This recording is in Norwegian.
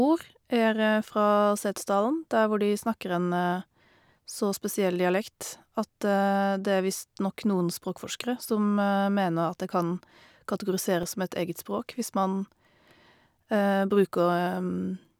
mor er fra Setesdalen, der hvor de snakker en så spesiell dialekt at det er visst nok noen språkforskere som mener at det kan kategoriseres som et eget språk hvis man bruker noen